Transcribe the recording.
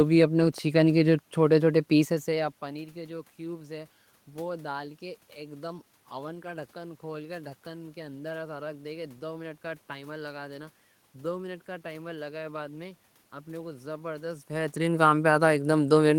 بھی اپنے کو چکن کے جو چھوٹے چھوٹے پیسیز یا پنیر کے جو کیوبز ہے وہ ڈال کے اکدم آون کا ڈھکن کھول کے ڈھکن کے اندر ایسا رکھ دے کے۔ دو منٹ کا ٹائمر لگا دینا، دو منٹ کا ٹائمر لگایا بعد میں اپنے کو زبردست بہترین کام پہ آتا۔ اکدم دو منٹ